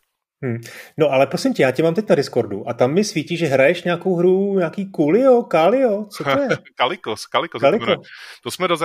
Hmm. No ale prosím tě, já tě mám teď na Discordu a tam mi svítí, že hraješ nějakou hru, nějaký Kulio, Kalio, co to je? Kalikos, Kalikos. Kaliko. To, to jsme